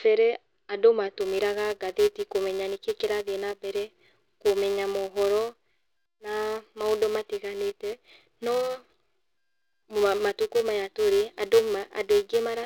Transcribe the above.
kabere, andũ matũmĩraga ngathĩti kũmenya nĩkĩi kĩrathiĩ nambere, kũmenya mohoro, na maũndũ matiganĩte no matukũ maya tũrĩ, andũ ma andũ aingĩ